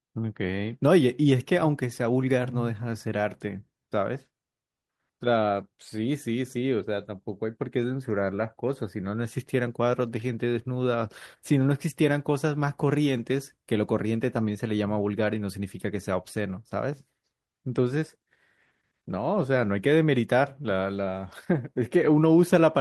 Ok. No, y, y es que aunque sea vulgar, no deja de ser arte, ¿sabes? La, sí, sí, sí, o sea, tampoco hay por qué censurar las cosas. Si no, no existieran cuadros de gente desnuda, si no, no existieran cosas más corrientes, que lo corriente también se le llama vulgar y no significa que sea obsceno, ¿sabes? Entonces, no, o sea, no hay que demeritar la, la... Es que uno usa la